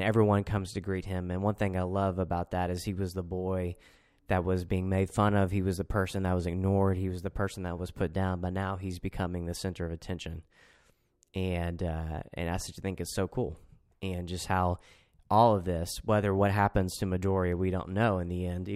everyone comes to greet him and one thing I love about that is he was the boy that was being made fun of he was the person that was ignored he was the person that was put down but now he's becoming the center of attention and uh, and I just think it's so cool, and just how all of this, whether what happens to Midoriya, we don't know in the end,